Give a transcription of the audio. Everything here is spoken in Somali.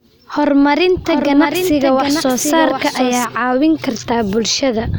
Horumarinta ganacsiga wax soo saarka ayaa caawin karta bulshada.